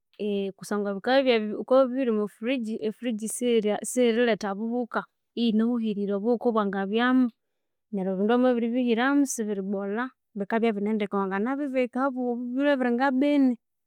kusangwa ghuka ghukabya iwabiribihira omwa fridge, e fridge sighirilhetha obuhuka iyi nahuhirire obuthuku obwangabyamu neryo ebindu wamabiribihiramu sibirir bolha bikabya ibineneke ghukanabibika ahabwe ebiro ebieinga nga bini.